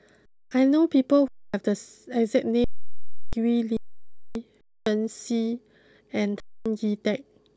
I know people have the exact name Gwee Li Shen Xi and Tan Chee Teck